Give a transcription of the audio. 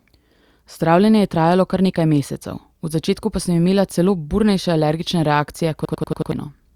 Zdravljenje je trajalo kar nekaj mesecev, v začetku pa sem imela celo burnejše alergične reakcije običajno.